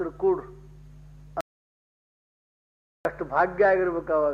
ಕೂಡ್ರು ಎಷ್ಟು ಭಾಗ್ಯ ಆಗಿರ್ಬೇಕು ಅವಾಗ